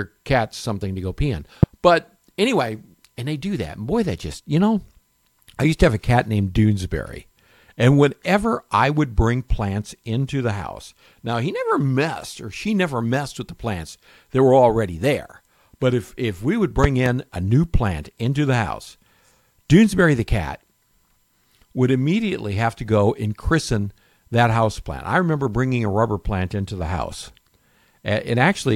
your cats something to go pee in but anyway and they do that and boy that just you know i used to have a cat named Doonesbury, and whenever I would bring plants into the house, now he never messed or she never messed with the plants that were already there. But if, if we would bring in a new plant into the house, Doonesbury the cat would immediately have to go and christen that house plant. I remember bringing a rubber plant into the house. And actually,